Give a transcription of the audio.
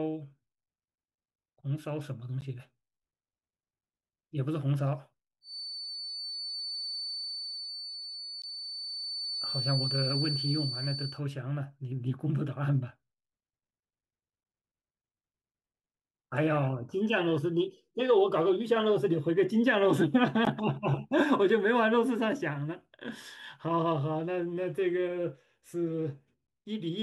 红烧什么东西的，也不是红烧。好像我的问题用完了，都投降了。你你公布答案吧。哎呦，京酱肉丝，你那个我搞个鱼香肉丝，你回个京酱肉丝，我就没往肉丝上想了。好好好，那那这个是一比一